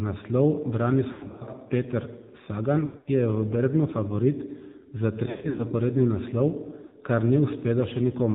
Naslov brani Slovak Peter Sagan, ki je v Bergnu favorit za tretji zaporedni naslov, kar ni uspelo še nikomur.